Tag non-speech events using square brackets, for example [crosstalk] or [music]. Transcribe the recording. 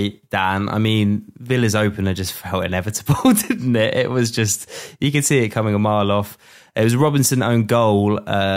Dan. I mean, Villa's opener just felt inevitable, [laughs] didn't it? It was just you could see it coming a mile off. It was Robinson own goal.